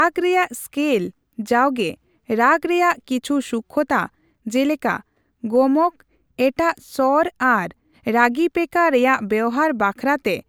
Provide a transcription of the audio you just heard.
ᱨᱮᱭᱟᱜ ᱥᱠᱮᱞ ᱡᱟᱣᱜᱮ ᱨᱟᱜ ᱨᱮᱭᱟᱜ ᱠᱤᱪᱦᱩ ᱥᱩᱠᱠᱷᱚᱛᱟ, ᱡᱮᱞᱮᱠᱟ, ᱜᱚᱢᱚᱠ, ᱮᱴᱟᱜ ᱥᱚᱨ ᱟᱨ ᱨᱟᱜᱤᱯᱮᱠᱟ ᱨᱮᱭᱟᱜ ᱵᱮᱣᱦᱟᱨ ᱵᱟᱠᱷᱨᱟ ᱛᱮ